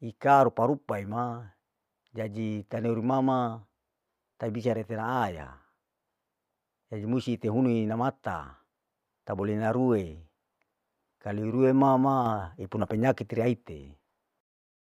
ika rupa rupa ima. jadi kau bisa imama tai bisa retera aya, he musti tehune namata, tabole naruwe kalu irue ma ma ipuna penyakit riya aite.'